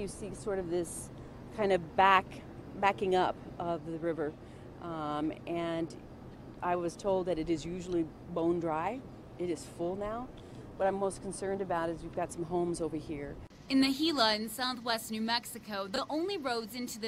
you see sort of this kind of back backing up of the river. Um, and I was told that it is usually bone dry. It is full now. What I'm most concerned about is we've got some homes over here. In the Gila in southwest New Mexico, the only roads into the